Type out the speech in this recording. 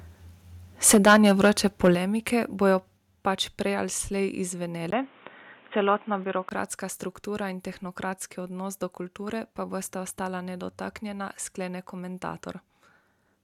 Sedanje vroče polemike bodo pač prej ali slej izzvenele, celotna birokratska struktura in tehnokratski odnos do kulture pa bosta ostala nedotaknjena, sklene komentator.